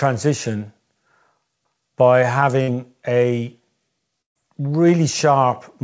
transition by having a really sharp